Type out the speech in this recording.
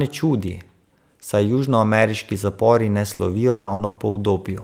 ne čudi, saj južnoameriški zapori ne slovijo ravno po udobju.